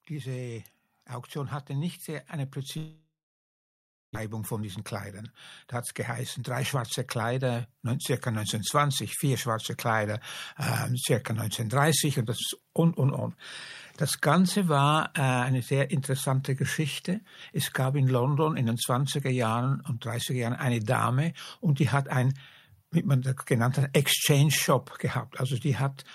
diese Auktion hatte nicht sehr eine präzise Beschreibung von diesen Kleidern. Da hat es geheißen, drei schwarze Kleider, neun, circa 1920, vier schwarze Kleider, äh, circa 1930 und das und, und, und. Das Ganze war äh, eine sehr interessante Geschichte. Es gab in London in den 20er Jahren und 30er Jahren eine Dame und die hat ein wie man das genannt hat, Exchange Shop gehabt. Also die hat